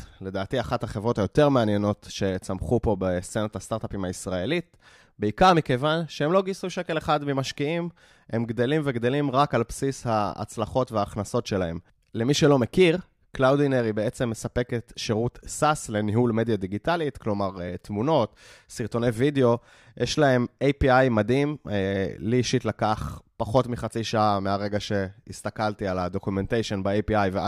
לדעתי אחת החברות היותר מעניינות שצמחו פה בסצנת הסטארט-אפים הישראלית, בעיקר מכיוון שהם לא גייסו שקל אחד ממשקיעים, הם גדלים וגדלים רק על בסיס ההצלחות וההכנסות שלהם. למי שלא מכיר, Cloudinary בעצם מספקת שירות SaaS לניהול מדיה דיגיטלית, כלומר אה, תמונות, סרטוני וידאו, יש להם API מדהים, אה, לי אישית לקח פחות מחצי שעה מהרגע שהסתכלתי על הדוקומנטיישן ב-API